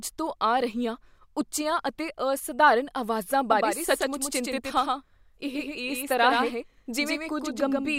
ਤੋਂ ਆ ਰਹੀਆਂ ਉੱਚੀਆਂ ਅਤੇ ਅਸਧਾਰਨ ਆਵਾਜ਼ਾਂ ਬਾਰੇ ਸੱਚਮੁੱਚ ਚਿੰਤਤ ਹਾਂ, ਇਹ ਇਸ ਤਰ੍ਹਾਂ ਹੈ ਜਿਵੇਂ ਕੁੱਝ ਗੰਭੀਰ